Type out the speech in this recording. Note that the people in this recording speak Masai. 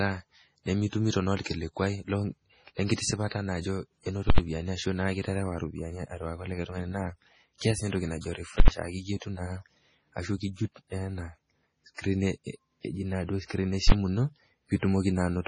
metaa nimitumito naa olkilikuai lenkitisipata naa ajo ainoto iropiani ashu naa iterewa iropiani arewaki likai tung'ani naa keas naa entoki najo refresh a iyetuu na ashu ijut ena screen duo esimu ino piitumoki naa ainoto